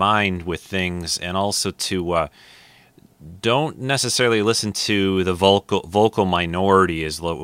mind with things, and also to uh, don't necessarily listen to the vocal vocal minority is the